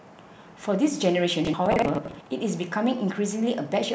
for this generation however it is becoming increasingly a badge of